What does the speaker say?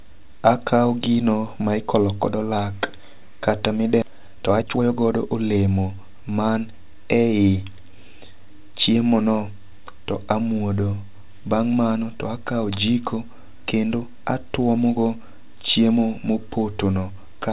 Akaw gino ma ikolo godo lak kata midendo to achwoyo go olemo man e yi chiemo no to amuodo. Bang' mano akwa ojiko kendo atuomo go chiemo mopoto no ka